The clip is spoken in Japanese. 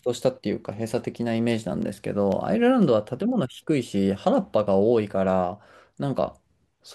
としたっていうか閉鎖的なイメージなんですけど、アイルランドは建物低いし、原っぱが多いから、なんかそ